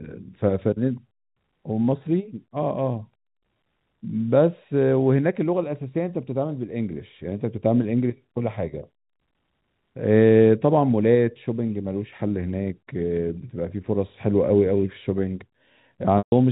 ف- فن- ومصري اه اه بس آه، وهناك اللغه الاساسيه انت بتتعامل بالانجلش يعني انت بتتعامل انجلش في كل حاجه آه طبعا مولات شوبينج ملوش حل هناك آه بتبقى في فرص حلوه قوي قوي في الشوبينج عندهم